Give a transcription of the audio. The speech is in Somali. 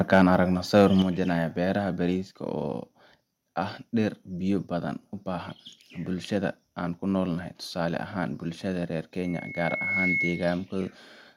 aan aragno sawir muujinaya beeraha bariiska, oo ah dhir biyo badan u baahan, bulshada aan ku noolahay tusaale ahaan bulshada reer Kenya, gaar ahaan deegaannada